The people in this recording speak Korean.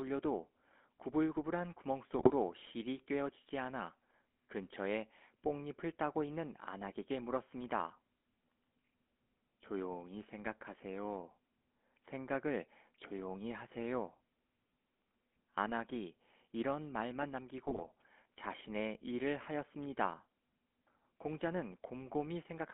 돌려도 구불구불한 구멍 속으로 실이 꿰어지지 않아 근처에 뽕잎을 따고 있는 안악에게 물었습니다. 조용히 생각하세요. 생각을 조용히 하세요. 안악이 이런 말만 남기고 자신의 일을 하였습니다. 공자는 곰곰이 생각한